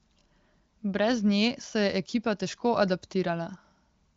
Brez nje se je ekipa težko adaptirala.